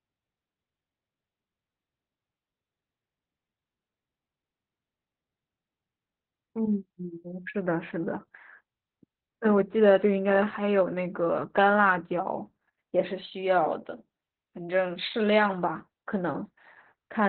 嗯，嗯是的，是的。那我记得就应该还有那个干辣椒也是需要的，反正适量吧，可能看